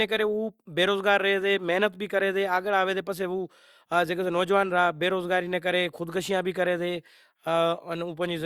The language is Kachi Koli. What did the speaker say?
سندہ میں جیوو کر گائے، ڈگھا نوں، انے آنپڑو بکرو، مرغی اینا ئے لیوا، کہ امیں سبزی استعمال کراں سئے کہ بھنڈی تھی گوار تھی، توریاں تھا کہ آپنڑیں کاریلا تھئی اے